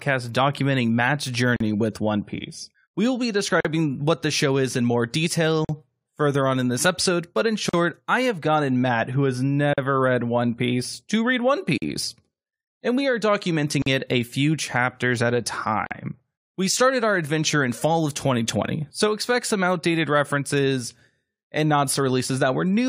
podcast documenting Matt's journey with One Piece. We will be describing what the show is in more detail further on in this episode, but in short, I have gotten Matt, who has never read One Piece, to read One Piece. And we are documenting it a few chapters at a time. We started our adventure in fall of 2020, so expect some outdated references and nods to releases that were new